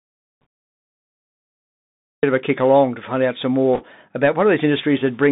bit of a kick along to find out some more about one of these industries that